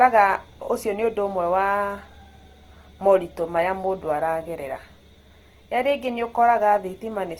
ũcio nĩ ũndũ ũmwe wa moritũ marĩa mũndũ aragerera ee rĩngĩ nĩ ũkoraga thitima nĩ